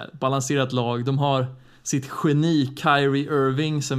här. Balanserat lag. De har sitt geni Kyrie Irving som